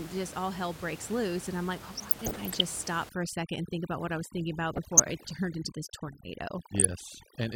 just all hell breaks loose and I'm like, oh, "Why didn't I just stop for a second and think about what I was thinking about before it turned into this tornado?" Yes. And